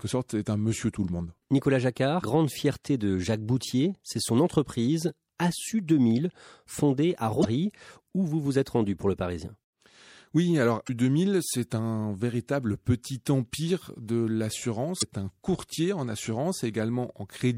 sorte, est un monsieur tout le monde. Nicolas Jacquard, grande fierté de Jacques Boutier, c'est son entreprise, Assu 2000, fondé à Paris, où vous vous êtes rendu pour le Parisien. Oui, alors 2000, c'est un véritable petit empire de l'assurance. C'est un courtier en assurance et également en crédit